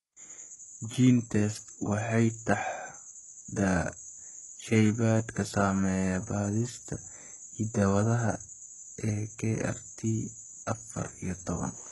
GeneTests waxay taxdaa shaybaadhka sameeya baadhista hidda-wadaha ee KRT afaar iyo tobaan.